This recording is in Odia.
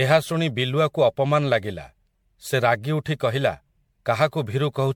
ଏହା ଶୁଣି ବିଲୁଆକୁ ଅପମାନ୍ ଲାଗିଲା, ସେ ରାଗିଉଠି କହିଲା, କାହାକୁ ଭୀରୁ କହୁଛ